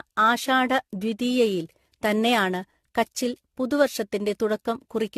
ആഷാഢദ്വിതീയയില്‍ തന്നെയാണ് കച്ചില്‍ പുതുവര്‍ഷത്തിന്റെ തുടക്കം കുറിക്കുന്നത്.